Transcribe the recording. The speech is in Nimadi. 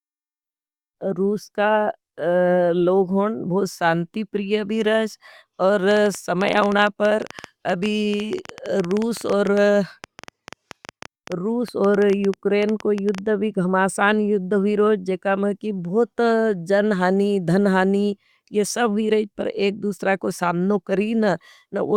रूस का लोग होन, बहुत सांती प्रिय भीराश और समय आउना पर अभी रूस और युक्रेन को युद्ध भी गहमासान युद्ध ही रोज जेकाम है। कि बहुत जन हानी, धन हानी ये सब भीराईच पर एक दूसरा को सामनो करीन। वो